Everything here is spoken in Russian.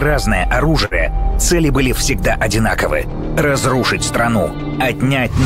разное оружие, цели были всегда одинаковы – разрушить страну, отнять